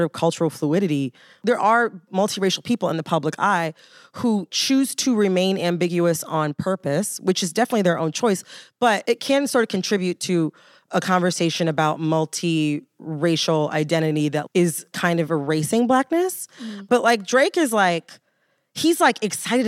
of cultural fluidity. There are multiracial people in the public eye who choose to remain ambiguous on purpose, which is definitely their own choice, but it can sort of contribute to a conversation about multiracial identity that is kind of erasing blackness. Mm. But like Drake is like, he's like excited